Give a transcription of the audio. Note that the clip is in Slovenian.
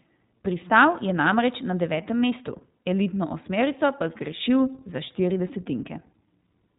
Pristal je namreč na devetem mestu, elitno osmerico pa zgrešil za štiri desetinke.